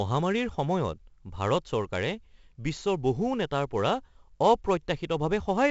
মহামাৰীৰ সময়ত ভাৰত চৰকাৰে বিশ্বৰ বহু নেতাৰ পৰা অপ্ৰত্যাশিতভাৱে সহায়